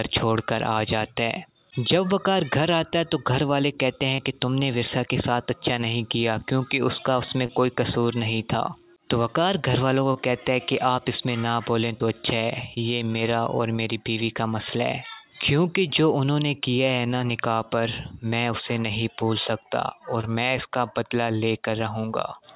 छोड़कर आ जाता है जब वकार घर आता है तो घर वाले कहते हैं कि तुमने विरसा के साथ अच्छा नहीं किया क्योंकि उसका उसमें कोई कसूर नहीं था तो वकार घर वालों को कहता है कि आप इसमें ना बोलें तो अच्छा है ये मेरा और मेरी बीवी का मसला है क्योंकि जो उन्होंने किया है ना निकाह पर मैं उसे नहीं भूल सकता और मैं इसका बदला लेकर रहूँगा